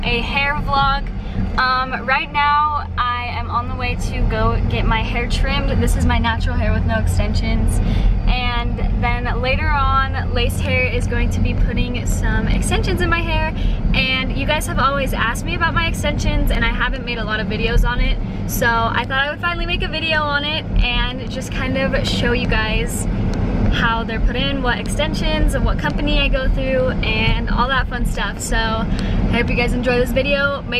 a hair vlog. Um, right now I am on the way to go get my hair trimmed. This is my natural hair with no extensions. And then later on, Laced Hair is going to be putting some extensions in my hair. And you guys have always asked me about my extensions and I haven't made a lot of videos on it. So I thought I would finally make a video on it and just kind of show you guys how they're put in, what extensions, and what company I go through, and all that fun stuff. So I hope you guys enjoy this video. Make